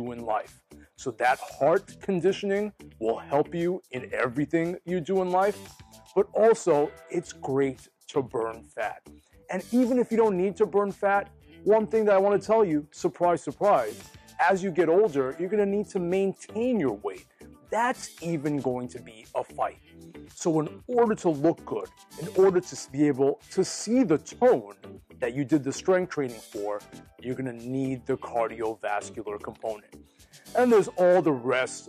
in life. So that heart conditioning will help you in everything you do in life but also it's great to burn fat. And even if you don't need to burn fat, one thing that I want to tell you surprise, surprise as you get older, you're gonna need to maintain your weight. That's even going to be a fight. So, in order to look good, in order to be able to see the tone that you did the strength training for, you're gonna need the cardiovascular component. And there's all the rest